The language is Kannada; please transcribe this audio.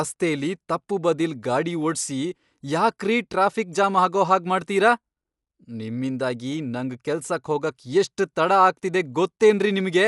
ರಸ್ತೆಲಿ ತಪ್ಪು ಬದಿಲ್ ಗಾಡಿ ಓಡ್ಸಿ ಯಾಕ್ರೀ ಟ್ರಾಫಿಕ್ ಜಾಮ್ ಆಗೋಹಾಗ್ ಮಾಡ್ತೀರ?!ನಿಮ್ಮಿಂದಾಗಿ ನಂಗ್ ಕೆಲ್ಸಕ್ ಹೋಗಕ್ ಎಷ್ಟ್ ತಡ ಆಗ್ತಿದೆ ಗೊತ್ತೇನ್ರಿ ನಿಮ್ಗೆ?!